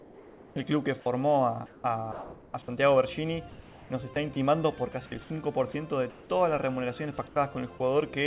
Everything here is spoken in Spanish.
el club que formó a, a Santiago Bergini nos está intimando por casi el 5% de todas las remuneraciones pactadas con el jugador que,